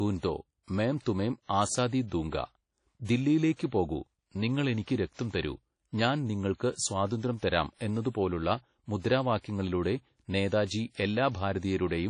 ഖൂൻ ദോ, മേം തുമേം ആസാദീ ദൂംഗാ ദില്ലിയിലേക്കു പോകൂ, നിങ്ങളെനിക്കു രക്തം തരൂ, ഞാൻ ന് നിങ്ങൾക്ക് സ്വാതന്ത്ര്യം തരാം എന്നതുപോലുള്ള മുദ്രാവാക്യങ്ങളിലൂടെ നേതാജി എല്ലാ ഭാരതീയരുടെയും